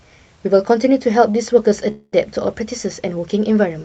we will continue to help these workers adapt to our practices and working environment